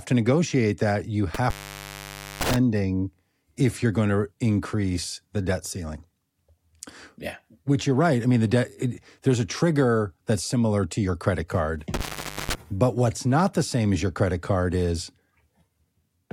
to negotiate that you have spending if you're going to increase the debt ceiling. Yeah. Which you're right. I mean the debt it, there's a trigger that's similar to your credit card. But what's not the same as your credit card is